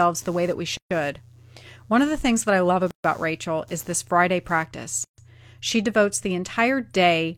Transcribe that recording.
ourselves the way that we should. One of the things that I love about Rachel is this Friday practice. She devotes the entire day